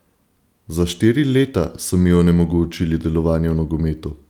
Za štiri leta so mi onemogočili delovanje v nogometu!